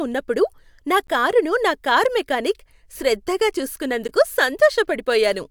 ఉన్నప్పుడు నా కారును నా కారు మెకానిక్ శ్రద్ధగా చూసుకున్నందుకు సంతోషపడిపోయాను.